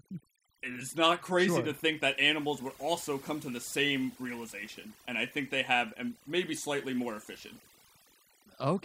is not crazy sure. to think that animals would also come to the same realization. And I think they have and maybe slightly more efficient.